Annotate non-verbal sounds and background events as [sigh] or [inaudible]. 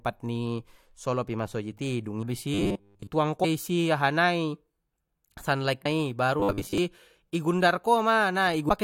tempat ni solop i masojid i dungi abis i tuang koma i si aha nai [noise] sunlight nai baru abis i igundar ko ma na pake